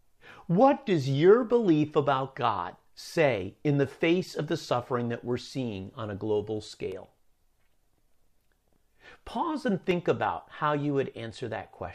What does your belief about God say in the face of the suffering that we're seeing on a global scale? Pause and think about how you would answer that